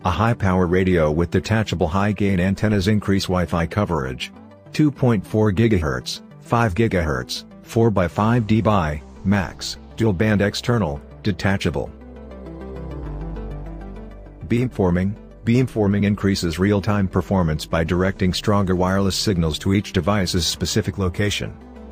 A high-power radio with detachable high-gain antennas increase Wi-Fi coverage. 2.4 GHz, 5 GHz, 4x5 dB, max, dual-band external, detachable. Beamforming Beamforming increases real-time performance by directing stronger wireless signals to each device's specific location.